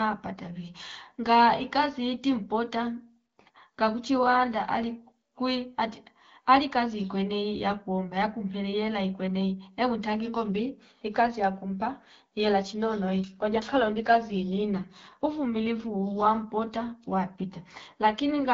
pata vii ngaa ikazi iti mpoota ngakuchi wanda alikuu kwi ati ali kazi ikwene iya kuomba yakumpele iyela ikwenei yakutangi ingombi ikazi ya kumpa iyela chino nowi ngoja kalombi kazi inina uvumilivu uwa mpota wapite lakini